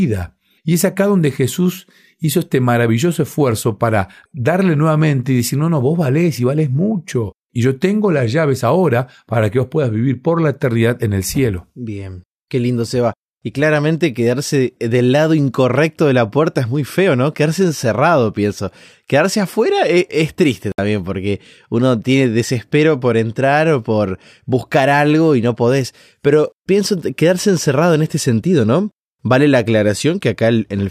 vida. Y es acá donde Jesús hizo este maravilloso esfuerzo para darle nuevamente y decir, no, no, vos valés y valés mucho. Y yo tengo las llaves ahora para que vos puedas vivir por la eternidad en el cielo. Bien, qué lindo se va. Y claramente quedarse del lado incorrecto de la puerta es muy feo, ¿no? Quedarse encerrado, pienso. Quedarse afuera es, es, triste también, porque uno tiene desespero por entrar o por buscar algo y no podés. Pero pienso quedarse encerrado en este sentido, ¿no? Vale la aclaración que acá en el